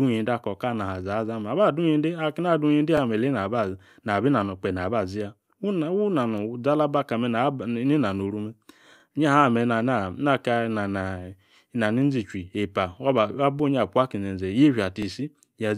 ye̱nde ako nika lena ha zahazaha me̱ aba adung ye̱nde̱ aka na adung yende ile na abi inanong kpe na aba ziya. Wu na nong izi ala baka me̱ ni nano oru me. Inyaha me na na nako nani inzichwi epa wa ba onyi apu ki inze̱nze yiefa tisi ya